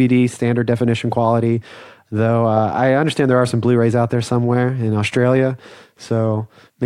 DVD standard definition quality, though. Uh, I understand there are some Blu-rays out there somewhere in Australia, so